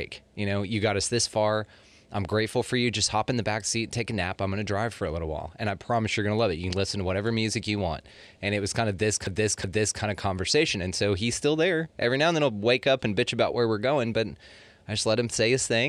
break. You know, you got us this far. I'm grateful for you. Just hop in the back seat, take a nap. I'm going to drive for a little while. And I promise you're going to love it. You can listen to whatever music you want. And it was kind of this kind of conversation. And so he's still there. Every now and then he'll wake up and bitch about where we're going. But I just let him say his thing